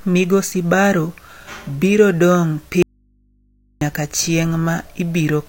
Migosi Barrow biro dong' piny nyaka chieng' ma ibiro